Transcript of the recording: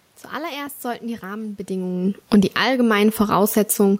Zuallererst sollten die Rahmenbedingungen und die allgemeinen Voraussetzungen